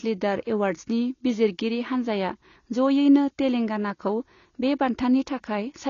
लीडार एवार्ड्सनि बिजिरगिरि हान्जाआ ज'यैनो तेलेंगानाखौ बे बान्थानि थाखाय